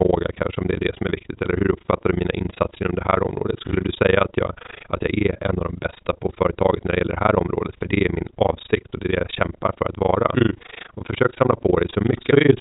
kanske om det är det som är viktigt eller hur uppfattar du mina insatser inom det här området? Skulle mm. du säga att jag, att jag är en av de bästa på företaget när det gäller det här området? För det är min avsikt och det är det jag kämpar för att vara. Mm. Och försök samla på dig så mycket. Så